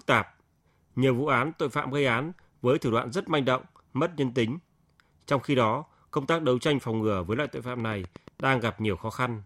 tạp. Nhiều vụ án tội phạm gây án với thủ đoạn rất manh động, mất nhân tính. Trong khi đó, công tác đấu tranh phòng ngừa với loại tội phạm này đang gặp nhiều khó khăn.